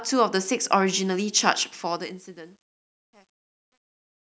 two of the six originally charged for the incident have pleaded guilty